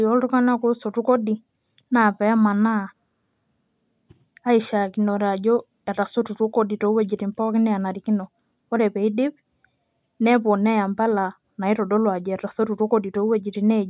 ooltunganak osotu kodi. naa pee manaa aishaakinore ajo etasotutuo kodi too wuejitin neenarikino. ore pee idip. neponaa empala, naitodolu ajo etasotutuo kodi too wuejitin neeje